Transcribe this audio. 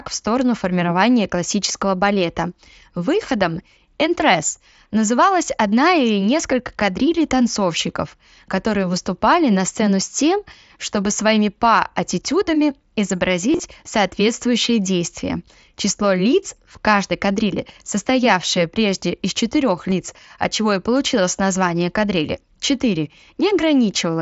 в сторону формирования классического балета. Выходом «Энтрес» называлась одна или несколько кадрилей танцовщиков, которые выступали на сцену с тем, чтобы своими па-аттитюдами изобразить соответствующие действия — Число лиц в каждой кадриле, состоявшее прежде из четырех лиц, отчего и получилось название кадрили, 4, не ограничивалось,